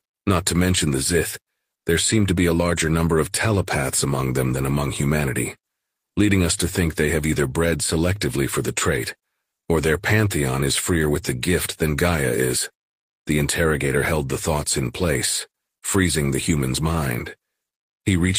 not to mention the Zith. There seem to be a larger number of telepaths among them than among humanity leading us to think they have either bred selectively for the trait, or their pantheon is freer with the gift than Gaia is. The interrogator held the thoughts in place, freezing the human's mind. He reached